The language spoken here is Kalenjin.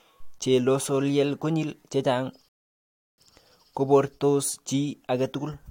Chelososyel konyil chechang koboortos chi age tugul.